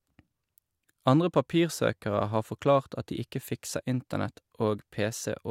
Andre papirsøkere har forklart at de ikke fikser internett og pc